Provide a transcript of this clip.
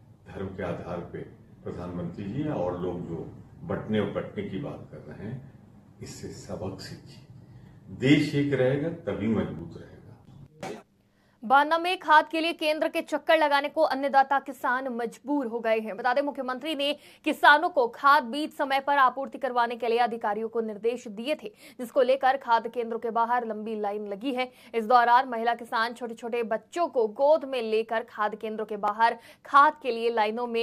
है धर्म के आधार पे प्रधानमंत्री जी और लोग जो बटने और बटने की बात कर रहे हैं इससे सबक सीखिए देश एक रहेगा तभी मजबूत रहेगा बांदा में खाद के लिए केंद्र के चक्कर लगाने को अन्नदाता किसान मजबूर हो गए हैं बता दें मुख्यमंत्री ने किसानों को खाद बीज समय पर आपूर्ति करवाने के लिए अधिकारियों को निर्देश दिए थे जिसको लेकर खाद केंद्रों के बाहर लंबी लाइन लगी है इस दौरान महिला किसान छोटे छोटे बच्चों को गोद में लेकर खाद केंद्रों के बाहर खाद के लिए लाइनों